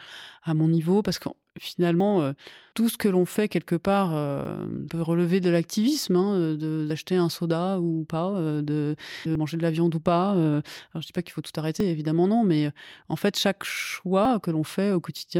à mon niveau, parce que finalement, euh, tout ce que l'on fait quelque part euh, peut relever de l'activisme, hein, euh, d'acheter un soda ou pas, de, manger de la viande ou pas. alors je dis pas qu'il faut tout arrêter, évidemment non, mais en fait chaque choix que l'on fait au quotidien